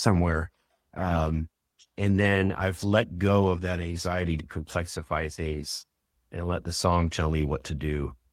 somewhere. Um, and then I've let go of that anxiety to complexify things and let the song tell me what to do.